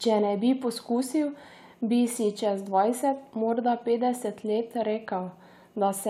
Če ne bi poskusil, bi si čez dvajset, morda petdeset let rekel, da